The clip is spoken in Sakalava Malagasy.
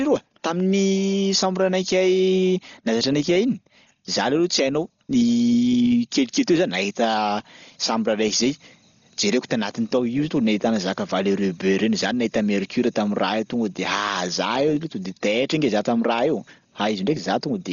leroa tamin'ny chambranakay nahazatra anakay iny za leroa tsy hainao kelike teo zany nahita chambra ray zay jereko tanatiny tao io to nahitana zaka valeureux be reny, za naita mercure tam'raha io tonga de ha! Za aloha to de taitry nge za tam'raha io ha izy ndraiky za tonga de